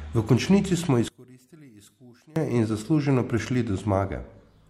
V končnici smo izkoristili izkušnje in zasluženo prišli do zmage.